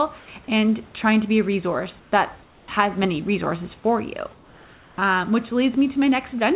and trying to be a resource that has many resources for you. Um, which leads me to my next